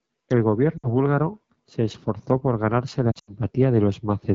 El gobierno búlgaro se esforzó por ganarse la simpatía de los